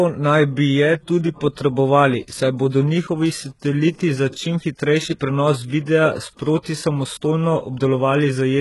naj bi je tudi potrebovali, saj bodo njihovi sateliti za čim hitrejši prenos videa sproti samostojno obdelovali zajete